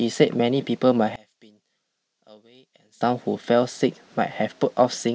said many people might have been away and some who fell sick might have put off seeing